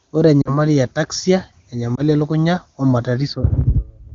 ore enyamali e ataxia, enyamali elukunya,o matatizo enkiroroto.